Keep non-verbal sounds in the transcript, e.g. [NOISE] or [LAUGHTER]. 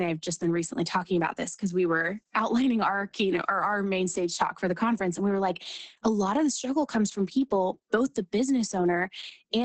I have just been recently talking about this because we were [LAUGHS] outlining our keynote or our main stage talk for the conference. And we were like, a lot of the struggle comes from people, both the business owner